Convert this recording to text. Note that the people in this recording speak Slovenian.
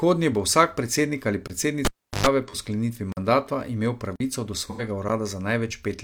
prihodnje bo vsak predsednik ali predsednica države po sklenitvi mandata imel pravico do svojega urada za največ pet